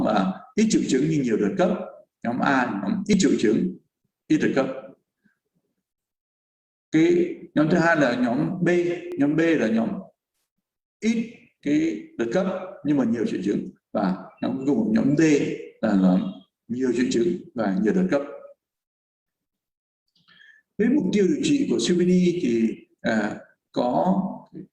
mà ít triệu chứng nhưng nhiều đợt cấp nhóm A nhóm ít triệu chứng ít đợt cấp cái nhóm thứ hai là nhóm B nhóm B là nhóm ít cái đợt cấp nhưng mà nhiều triệu chứng và nhóm cuối cùng nhóm D là nhóm nhiều triệu chứng và nhiều đợt cấp mục tiêu điều trị của COPD thì à, có